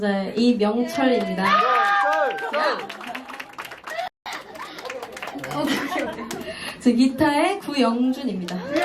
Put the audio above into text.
의 이명철입니다. 오케이, 네, 어, 오케이, 오케이. 저 기타의 구영준입니다.